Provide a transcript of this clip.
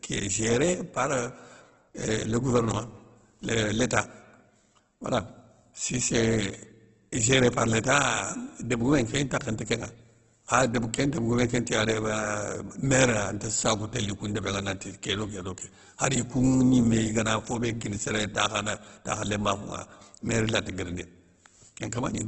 ki yé géré par le gouvernement l'état wala. Si sé géré par l'état, débgoumé nkén ntakhé nte kénŋa, kha déb kén débgoumé nkén tiyadé maire ante sakou téli ikoun ndébéŋa nanti ti kédo kédo ké, khari koun gnimé igana fobé kini séré takhana takha lémakhounŋa, maire lanta guirindini, kén nkama gni